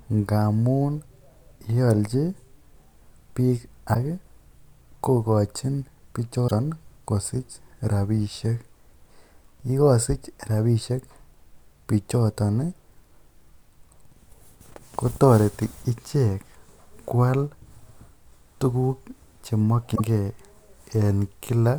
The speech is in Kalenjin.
ngamun yeolchi biik alak kokochin bichoton kosich rabishek, yekosich rabishek bichoton kotoreti ichek kwaal tukuk chemokyinge en kila